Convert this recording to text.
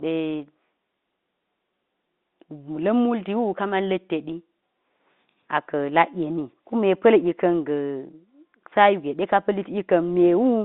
ɗe wul la̱m multi wu, ka man la̱t teɗi, a ka̱ lak yeni, kume pa̱l ika̱n ga̱ sa‘i gwe ɗe ka pa̱lit ika̱n me wu,